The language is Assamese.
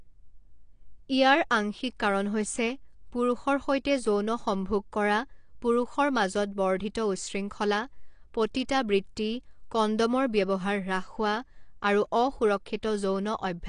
ইয়াৰ আংশিক কাৰণ হৈছে পুৰুষৰ সৈতে যৌন সম্ভোগ কৰা পুৰুষৰ মাজত বৰ্ধিত উচ্ছৃংখলা, পতিতা বৃত্তি, কন্ডমৰ ব্যৱহাৰ হ্ৰাস হোৱা, আৰু অসুৰক্ষিত যৌন অভ্যাস।